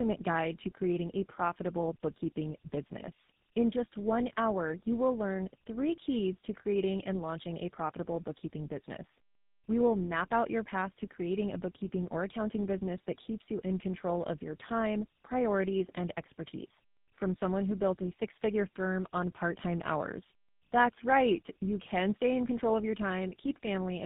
Guide to Creating a Profitable Bookkeeping Business. In just one hour, you will learn three keys to creating and launching a profitable bookkeeping business. We will map out your path to creating a bookkeeping or accounting business that keeps you in control of your time, priorities, and expertise. From someone who built a six figure firm on part time hours that's right. You can stay in control of your time, keep family